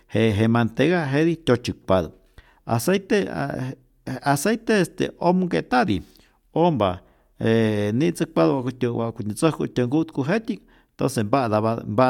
je je mantega jetij tyotzyäkpatä, aceite a ä ä aceite este omke'tati, ompa ni'tzäkpatä wa'kutyä wa'kutyä ntzäjku äjtyä nku'tku jetypi'k tonce mpatapa